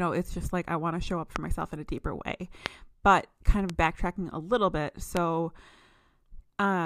know, it's just like I want to show up for myself in a deeper way. But kind of backtracking a little bit. So, um,